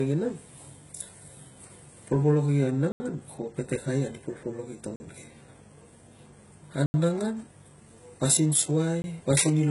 lenginang. Polpolok i anangan ko petekai ani polpolok i taun ke. Anangan pasin suai, pasin i